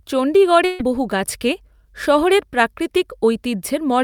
চণ্ডীগড়ের বহু গাছকে শহরের প্রাকৃতিক ঐতিহ্যের